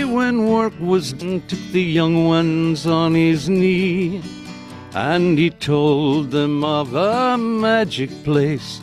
when work was done, took the young ones on his knee. And he told them of a magic place